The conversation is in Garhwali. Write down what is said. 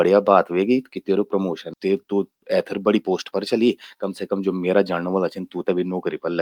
बढ़िया बात ह्वेगि। त्येरु प्रमोशन तू एथर बड़ि पोस्ट पर चली। कम से कम ज्वो म्येरा जण्ण वला छिन, तूंते भि नौकरी पर